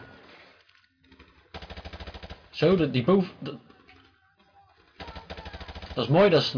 Zo, de, die boven... Dat is mooi, dat is